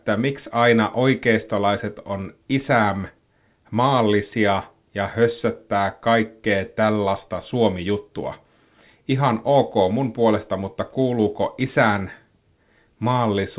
että miksi aina oikeistolaiset on isäm maallisia ja hössöttää kaikkea tällaista Suomi-juttua. Ihan ok mun puolesta, mutta kuuluuko isän maallisuuteen